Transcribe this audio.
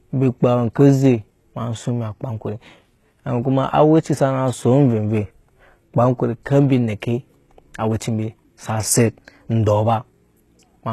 embi kpaa oŋke oze ema suŋ emi akpaa and kuma awɛci saŋa sun amveve kpaa ker mbi neke sa set endɔɔ b ema